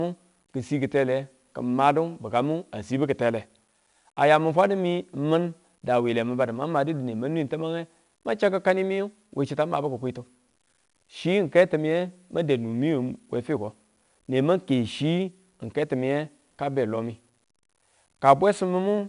ki sii ki̱tele, kimadu bikamu a siibu ki̱tele, aya n fwadu mi min da wu wuyile n madu dine mang nwe tamange mang, chaku kani miyu we chi a mabu ki̱kwitu chi n ke timiye ma dau numi we fiko nwema ke chi n ke ti̱miye kabe lomi a bwesimimu